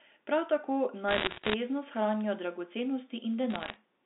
Prav tako naj ustrezno shranijo dragocenosti in denar.